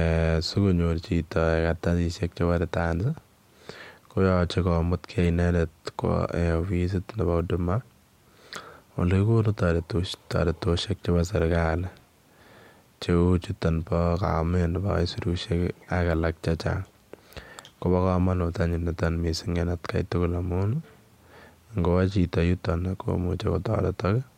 eeh sikonyoor chitoo kartasisiek chebo returns koyachei komut gei chitoo kowaa offisiit nebo huduma ole kokonuu taretoshek chebo serikali che uu chutoon bo kaumeet nebo aisirusiek ak alaak che chaang koba kamanut anyuun missing nitoon en at Kai tugul amuun ingowaa chitoo yutoon komuchei kotaretak.